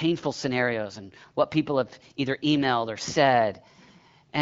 painful scenarios and what people have either emailed or said.